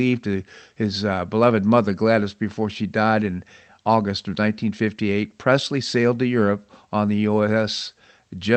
leave to his uh, beloved mother Gladys before she died in August of 1958, Presley sailed to Europe on the USS General